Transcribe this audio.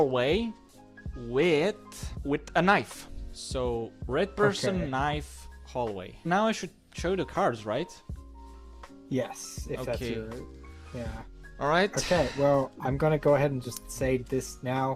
hallway with with a knife. So red person okay. knife hallway. Now I should show the cards, right? Yes, if okay. that's your yeah. All right. Okay. Well, I'm gonna go ahead and just say this now.